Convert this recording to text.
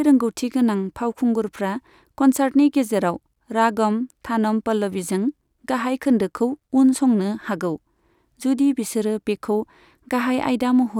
रोंगौथि गोनां फावखुंगुरफ्रा कनसार्टनि गेजेराव रागम थानम पल्लविजों गाहाय खोनदोखौ उन संनो हागौ, जुदि बिसोरो बेखौ गाहाय आइदा महरै